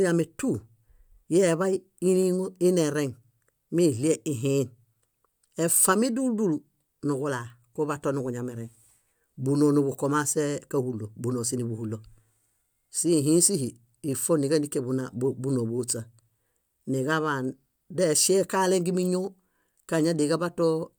tú, ieḃay íliŋo inereŋ: miɭiel ihiin. Efami dúlu dúlu niġulaa, kuḃatonuġuñamereŋ, búnoo niḃukomasee káhulo, búnoo sínibuhulo. Sihĩi síhi, ifo níġandike buna búnoo bóhuśa, niġaḃaan deŝe kalengemi ñóo, kañadianiḃatoo